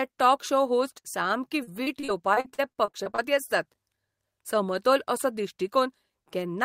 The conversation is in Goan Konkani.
टॉक शो होस्ट सामकी वीट येवपाइतले पक्षपाती आसतात. समतोल असो दिश्टीकोण केन्नाच